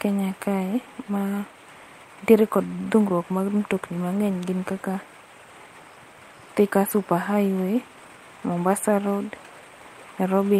Kenya kae mantiere gi dhugruok mar mtokni mangeny gin kaka Thika super highway, Mombasa road, Nairobi